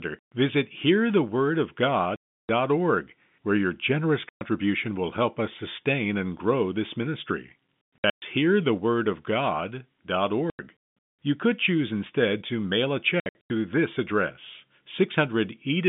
visit hearthewordofgod.org, where your generous contribution will help us sustain and grow this ministry. That's hearthewordofgod.org. You could choose instead to mail a check to this address 600 Eden